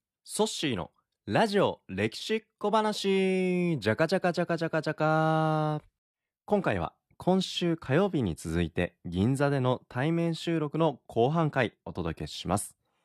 ソッシーのラジオ歴史小話じゃかじゃかじゃかじゃかじゃか今回は今週火曜日に続いて銀座での対面収録の後半回お届けします。